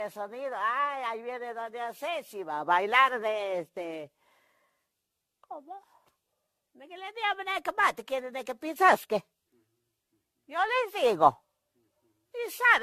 de subida, ha, hay viene doña Ceci va bailar de este, ¿Cómo? niquilbia neh amo nicmati quenih naquipitzasqueh, yo les digo, ni sabe